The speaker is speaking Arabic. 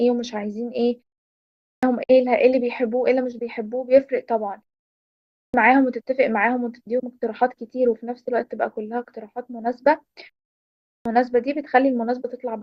ايه ومش عايزين ايه معاهم ايه اللي إيه اللي بيحبوه ايه اللي مش بيحبوه بيفرق طبعا معاهم وتتفق معاهم وتديهم اقتراحات كتير وفي نفس الوقت تبقى كلها اقتراحات مناسبة المناسبة دي بتخلي المناسبة تطلع